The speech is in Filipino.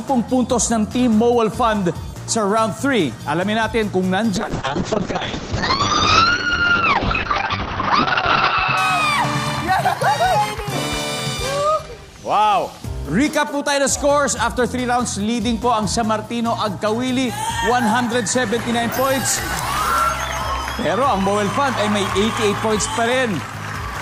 puntos ng Team Mowal Fund sa round 3, alamin natin kung nandyan ang pagkain. Wow! Recap po tayo scores. After 3 rounds, leading po ang San Martino Agkawili, 179 points. Pero ang Bowel Fund ay may 88 points pa rin.